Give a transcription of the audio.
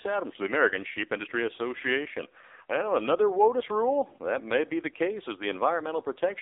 Adams for the American Sheep Industry Association. Well, another WOTUS rule? That may be the case as the Environmental Protection